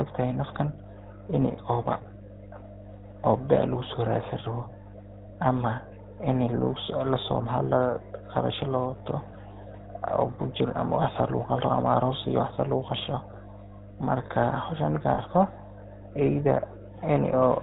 ini beec lagasoo raadsan rabo, ama qalasho loo wato, ama